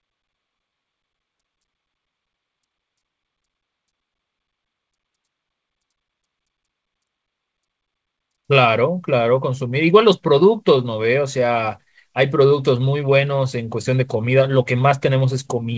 Claro, claro, consumir. Igual los productos, ¿no ve? O sea, hay productos muy buenos en cuestión de comida. Lo que más tenemos es